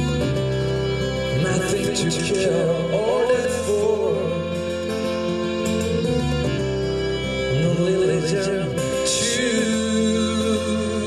nothing to kill or death for. No religion